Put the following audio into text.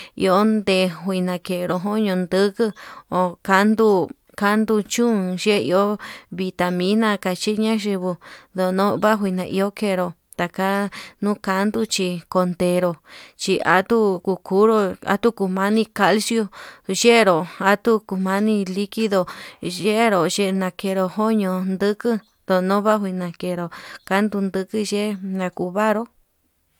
iho njuina jenró ndojuño nduku ho kanduu kanduu chún xhe iho vitamina kaxhia yinguu, ndono huajina iho kenró taka nunkandu chi kotenru chi anduu kukunru atuu mani calcio, uxheru atuu kumani liquido xheró kinakero koño nduku kunu njuai nakenró kanduu yuku ye'e nakenró kuvaru.